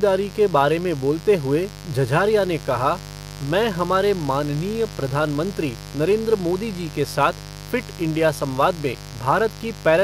के बारे में बोलते हुए, झझारिया ने कहा, मैं हमारे माननीय प्रधानमंत्री नरेंद्र मोदीजी के साथ फ़िट इंडिया संवाद में भारत की